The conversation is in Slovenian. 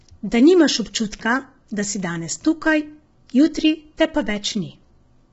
Da nimaš občutka, da si danes tukaj, jutri te pa več ni.